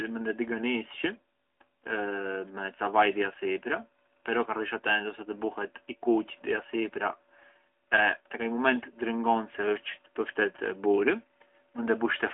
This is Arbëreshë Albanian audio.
mënd e diganisësh me ca vajë di asipra, però ka rrish attentu sa të buhet i kuqë di asipra e tek ai mument drëngon se ë pë ftetë burë; mënd e bush te